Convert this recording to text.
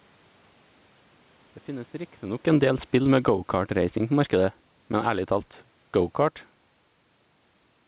Det finnes riktig nok endel spill med go-cart-racing på markedet, men ærlig talt - go-cart?